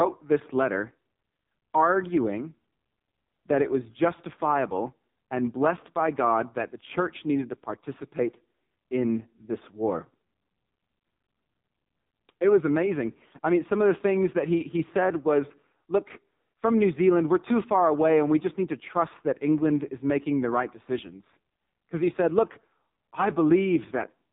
wrote this letter arguing that it was justifiable and blessed by God that the church needed to participate in this war. It was amazing. I mean, some of the things that he, he said was look, from New Zealand, we're too far away, and we just need to trust that England is making the right decisions. Because he said, look, I believe that